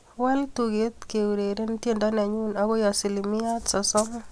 Wal tugetab keureren tiendo nenyu akoi aslimiat sosom